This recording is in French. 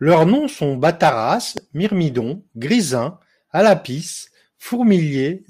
Leurs noms sont bataras, myrmidons, grisins, alapis, fourmiliers